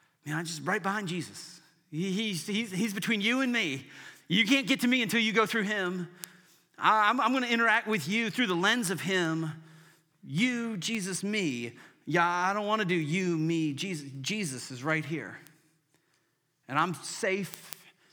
Man, I'm just right behind Jesus. he's, he's, he's between you and me. You can't get to me until you go through him. I'm, I'm going to interact with you through the lens of him. You, Jesus, me. Yeah, I don't want to do you, me, Jesus. Jesus is right here. And I'm safe